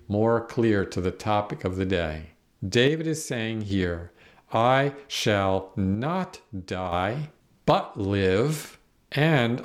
more clear to the topic of the day. David is saying here, I shall not die, but live, and